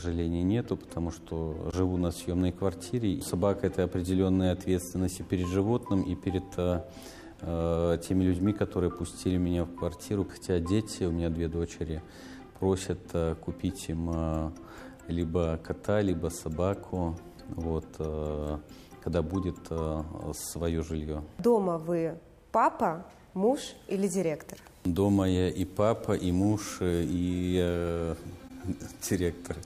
сожалению, нету, потому что живу на съемной квартире. Собака – это определенная ответственность и перед животным, и перед э, э, теми людьми, которые пустили меня в квартиру. Хотя дети, у меня две дочери, просят э, купить им э, либо кота, либо собаку. Вот, э, когда будет э, свое жилье. Дома вы папа, муж или директор? Дома я и папа, и муж, э, и э, директор.